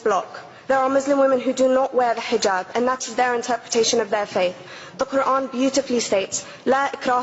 bloc. There are Muslim women who do not wear the hijab, and that is their interpretation of their faith. The Quran beautifully states, La ikraha